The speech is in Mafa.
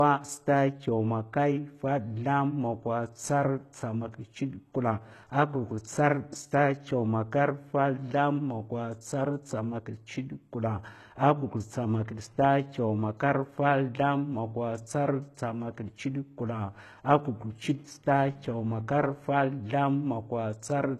Mokwa. stad, chaw, makar, fad, zlam, mokwa, tsarrd, tsamakid, chudè, kulla. a kulkul tsarrd. stad, chaw, makar, fad, zlam, mokwa, tsarrd, tsamakid, chudè, kulla. a kulkul tsamakid. stad, chaw, makar, fad, zlam, mokwa, tsarrd, tsamakid, chudè, kulla. a kukukl chudè. stad, chaw, makar, fad, zlam, mokwa, tsarrd,